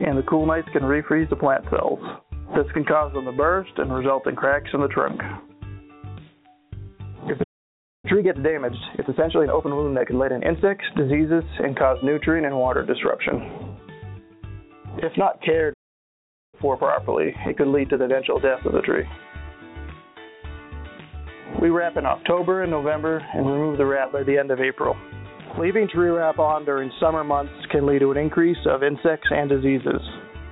and the cool nights can refreeze the plant cells. This can cause them to burst and result in cracks in the trunk. If the tree gets damaged, it's essentially an open wound that could let in insects, diseases, and cause nutrient and water disruption. If not cared for properly, it could lead to the eventual death of the tree. We wrap in October and November and remove the wrap by the end of April. Leaving tree wrap on during summer months can lead to an increase of insects and diseases.